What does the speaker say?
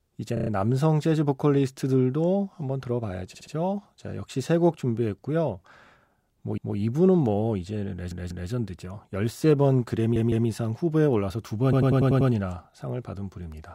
이제 남성 재즈 보컬리스트들도 한번 들어봐야죠. 자, 역시 세 곡 준비했고요. 뭐 이분은 뭐 이제 레전드죠. 13번 그래미상 후보에 올라서 두 번이나 상을 받은 분입니다.